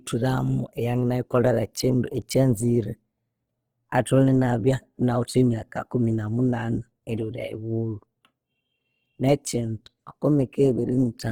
eyanganayikolhera kyindu ekyazire atholhere enabya inawithe emyaka ikumi na munane erilholya eyuwulhu, nekyindi okwemyaka abiri nithanu